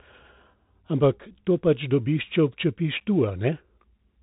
Ampak to pač dobiš, če občepiš tu, a ne?